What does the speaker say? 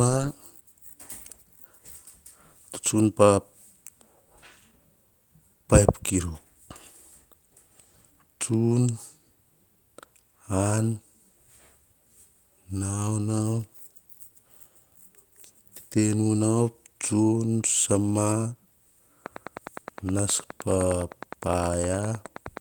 ma tsun pa five kilok, tsun an nau nau, tete nu nau, tsun sasama, nas pa paia,